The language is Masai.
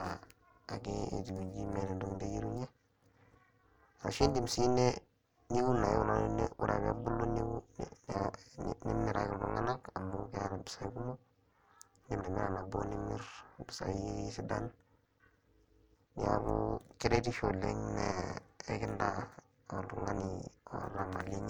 ake etiu nji meeta entoki niteyerunye. Ashu iindim sii ne niun ake kuna tokitin ore ake peebulu niu ne ni nimiraki iltung'anak amu keeta mpisai kumok, iindim atimira nabo nimir mpisai sidan. Neeku keretisho oleng' nee ekintaa oltung'ani oata malin